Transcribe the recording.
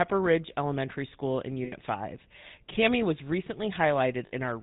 Pepper Ridge Elementary School in Unit 5. Cami was recently highlighted in our